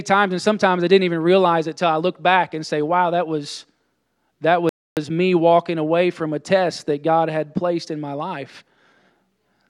times, and sometimes I didn't even realize it till I look back and say, "Wow, that was." That was me walking away from a test that God had placed in my life.